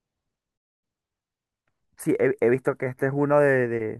sí, he, he visto que este es uno de, de,